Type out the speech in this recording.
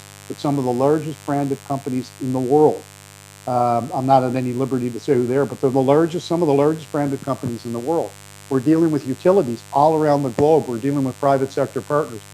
with some of the largest branded companies in the world. Um, I'm not at any liberty to say who they are, but they're the largest, some of the largest branded companies in the world. We're dealing with utilities all around the globe. We're dealing with private sector partners.